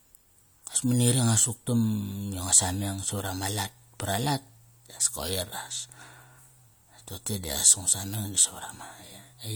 as mani qri nga suktam i ngua sameng savarama lat para lat, as koir as. Dap tote di ngu sameng di savarama ya